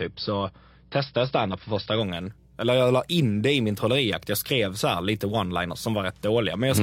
typ så testade jag standup för första gången. Eller jag la in det i min trolleriakt. Jag skrev så här, lite one-liners som var rätt dåliga, men jag mm.